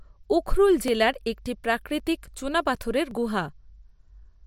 উখরুল জেলার একটি প্রাকৃতিক চুনাপাথরের গুহা।